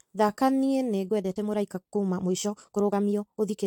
thaaka niĩ nĩngwendete mũraika kuuma mũico kũrũgamio gũthikĩrĩria